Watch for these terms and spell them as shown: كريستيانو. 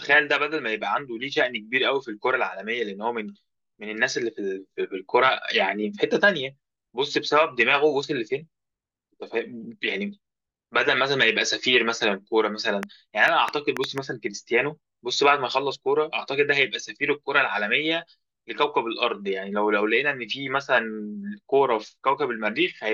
تخيل ده بدل ما يبقى عنده ليه شأن كبير قوي في الكرة العالمية لان هو من من الناس اللي في ال- في الكرة يعني في حتة تانية بص بسبب دماغه وصل لفين أنت فاهم؟ يعني بدل مثلا ما يبقى سفير مثلا كوره مثلا يعني انا اعتقد بص مثلا كريستيانو بص بعد ما يخلص كوره اعتقد ده هيبقى سفير الكوره العالميه لكوكب الارض يعني لو لو لقينا ان في مثلا كوره في كوكب المريخ